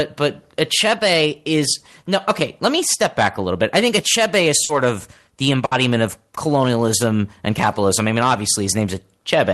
but but Achebe is no okay. Let me step back a little bit. I think Achebe is sort of the embodiment of colonialism and capitalism. I mean, obviously his name's Achebe,